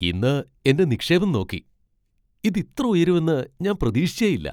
ഇന്ന് എന്റെ നിക്ഷേപം നോക്കി, ഇത് ഇത്ര ഉയരുമെന്ന് ഞാന് പ്രതീക്ഷിച്ചേയില്ല.